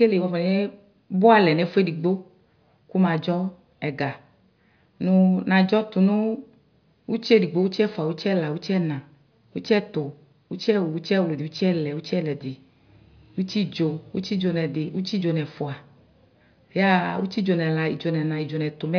kele mʋ wafɔne bɔalɛ nɛfedigbo kʋ madzɔ ɛga nʋ nadzɔ tʋnʋ ʋtsi edigbo ʋtsi ɛfʋa ʋtsi ɛla ʋtsi ɛna ʋtsi ɛtʋ ʋtsi ɛwlʋdɩ ʋtsi ɛlɛ ʋtsi ɛlɛdɩ ʋtsi idzo ʋtsi idzo nɛdɩ ʋtsi idzo nɛfʋa yaha ʋtsi idzo nɛla idzo nɛna idzo nɛna idzo nɛtʋ mɛ